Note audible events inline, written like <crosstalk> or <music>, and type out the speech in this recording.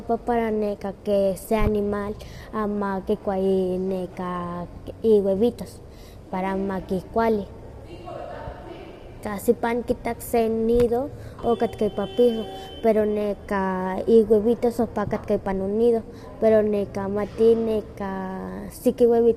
para neka keh se animal amo kikua y neka iwebitos, para amo kikuali. <noise> Ka semi nikitak se nido okatka ipa piso pero neka iwebitos ohpa okatka ipa inido, pero amati siki webitos